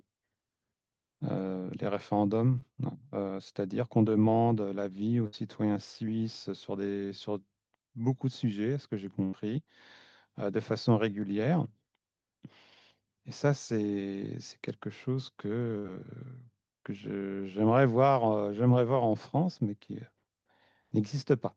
euh, les référendums, Euh, c'est-à-dire qu'on demande l'avis aux citoyens suisses sur des, sur beaucoup de sujets, à ce que j'ai compris, euh, de façon régulière. Et ça, c'est, c'est quelque chose que, euh, que je- j'aimerais voir, euh, j'aimerais voir en France, mais qui euh, n'existe pas.